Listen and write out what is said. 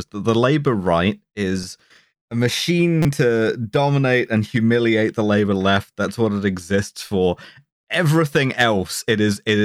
that the labor right is a machine to dominate and humiliate the labor left. That's what it exists for. Everything else it is it